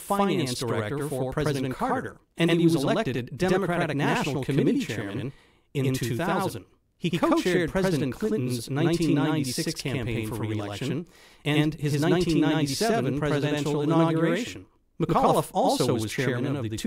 finance director for President Carter, and he was elected Democratic National Committee chairman in 2000. He co chaired President Clinton's 1996 campaign for reelection and his 1997 presidential inauguration. McAuliffe also was chairman of the